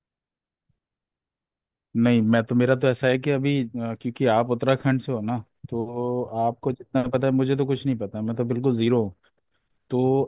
नहीं मैं तो मेरा तो ऐसा है कि अभी अ, क्योंकि आप उत्तराखंड से हो ना तो आपको जितना पता है मुझे तो कुछ नहीं पता मैं तो बिल्कुल जीरो तो